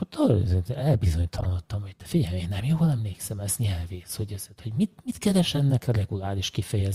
tudod, elbizonytalanodtam, hogy figyelj, én nem jól emlékszem, ez nyelvész, hogy, ez, hogy mit, mit keres ennek a reguláris kifejezés